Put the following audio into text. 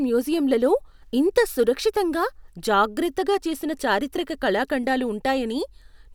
మ్యూజియంలలో ఇంత సంరక్షితంగా జాగ్రత్త చేసిన చారిత్రక కళాఖండాలు ఉంటాయని